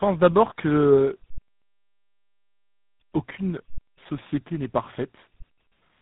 pense d'abord que aucune société n'est parfaite.